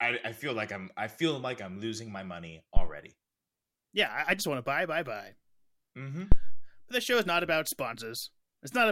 I, I feel like I'm I feel like I'm losing my money already. Yeah, I, I just want to buy, buy, buy. Mm-hmm. But the show is not about sponsors. It's not